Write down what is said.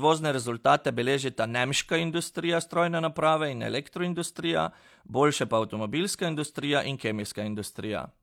izvozne rezultate beležita nemška industrija strojne naprave in elektroindustrija, boljše pa avtomobilska industrija in kemijska industrija.